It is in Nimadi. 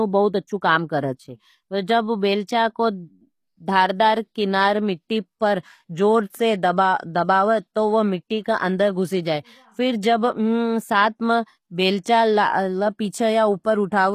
बहुत अच्छु काम कर रहे हैं। जब बेल्चा को धारदार किनार मिट्टी पर जोर से दबावें, तो वो मिट्टी का अंदर गुशी जाएं।